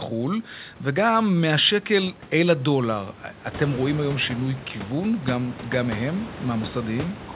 בחו"ל, וגם מהשקל אל הדולר. אתם רואים היום שינוי כיוון, גם, גם מהם, מהמוסדיים?